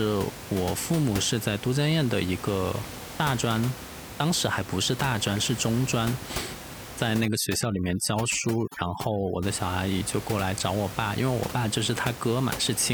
我父母是在都江堰的一个大专，当时还不是大专，是中专，在那个学校里面教书。然后我的小阿姨就过来找我爸，因为我爸就是他哥嘛，是亲